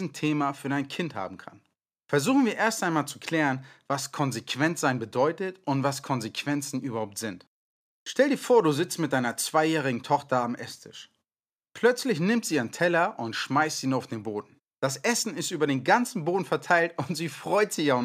Thema für dein Kind haben kann. Versuchen wir erst einmal zu klären, was konsequent sein bedeutet und was Konsequenzen überhaupt sind. Stell dir vor, du sitzt mit deiner zweijährigen Tochter am Esstisch. Plötzlich nimmt sie ihren Teller und schmeißt ihn auf den Boden. Das Essen ist über den ganzen Boden verteilt und sie freut sich auch